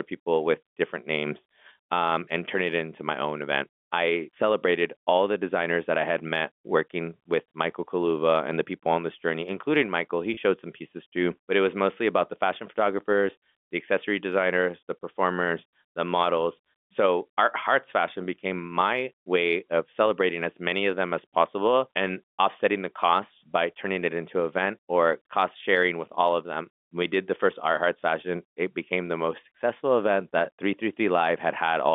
people with different names um, and turn it into my own event. I celebrated all the designers that I had met working with Michael Kuluva and the people on this journey, including Michael. He showed some pieces too, but it was mostly about the fashion photographers, the accessory designers, the performers, the models. So Art Hearts Fashion became my way of celebrating as many of them as possible and offsetting the costs by turning it into an event or cost sharing with all of them. we did the first Art Hearts Fashion. It became the most successful event that 333 Live had had all